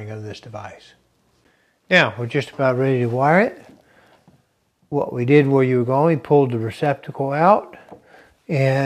of this device. Now we're just about ready to wire it what we did where you were going, we pulled the receptacle out and